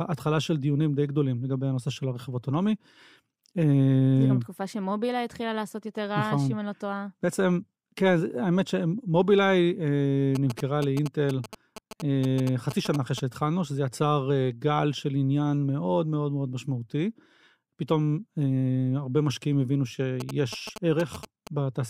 התחלה של דיונים די גדולים לגבי הנושא של הרכב אוטונומי. אה, זה גם תקופה שמובילאיי התחילה לעשות יותר רעש, נכון. אם אני לא טועה. בעצם, כן, האמת שמובילאיי אה, נמכרה לאינטל אה, חצי שנה אחרי שהתחלנו, שזה יצר גל של עניין מאוד מאוד מאוד משמעותי. פתאום אה, הרבה משקיעים הבינו שיש ערך בתעשייה